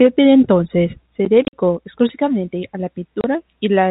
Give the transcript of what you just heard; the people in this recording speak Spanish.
de entonces, se dedicó exclusivamente a la pintura y la